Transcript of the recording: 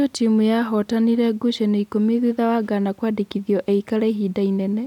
timu yahotanire ngucanio ikũmi thutha wa Ngana kũandĩkithio aikare ihinda inene.